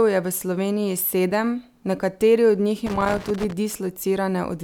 je v Sloveniji sedem, nekateri od njih imajo tudi dislocirane